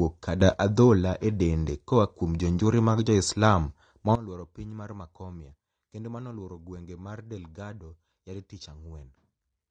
kada adhola e denide ko a kuom jonijore mag joislam manoluoro piniy mar macomia, kenido manoluoro gwenig marDelgado yare tich anig'weni.